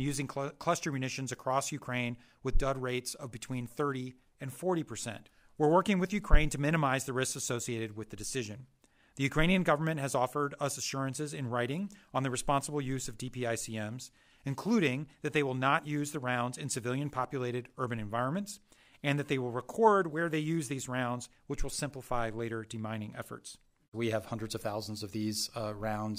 using cl cluster munitions across Ukraine with dud rates of between 30 and 40%. We're working with Ukraine to minimize the risks associated with the decision. The Ukrainian government has offered us assurances in writing on the responsible use of DPICMs, including that they will not use the rounds in civilian populated urban environments and that they will record where they use these rounds, which will simplify later demining efforts. We have hundreds of thousands of these uh, rounds